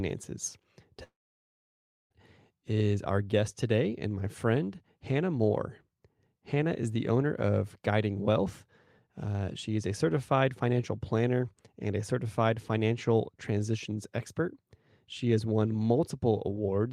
finances. To is our guest today and my friend, Hannah Moore. Hannah is the owner of Guiding Wealth. Uh, she is a certified financial planner and a certified financial transitions expert. She has won multiple awards